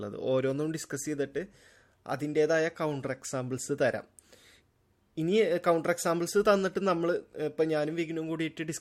ഓരോന്നും ഡിസ്കസ് ചെയ്തിട്ട് അതിൻ്റേതായ കൗണ്ടർ എക്സാമ്പിൾസ് തരാം ഇനി കൗണ്ടർ എക്സാമ്പിൾസ് തന്നിട്ട് നമ്മൾ ഇപ്പം ഞാനും വിഘ്നും കൂടിയിട്ട്